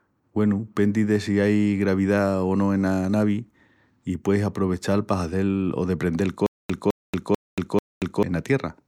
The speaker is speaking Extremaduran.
Güenu, pendi de si ai gravidá o no ena navi, i pueis aprovechal pa hazel o deprendel cosas ena tierra.